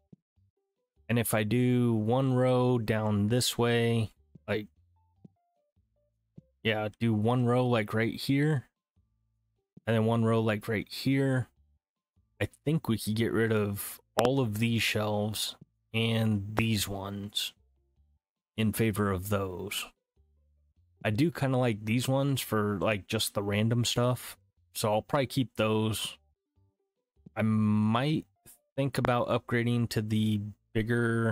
And if I do one row down this way, like yeah, do one row like right here, and then one row like right here. I think we could get rid of all of these shelves and these ones in favor of those. I do kind of like these ones for like just the random stuff. So I'll probably keep those. I might think about upgrading to the bigger